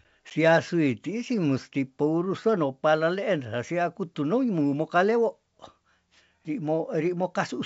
Siasuiti ih si musti pourese no palaleen hesia kutuno mu- mukalewo ri mo- ri mo kasu